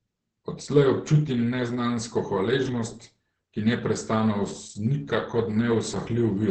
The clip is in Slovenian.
Odslej občutim neznansko hvaležnost, ki neprestano vznika kot neusahljiv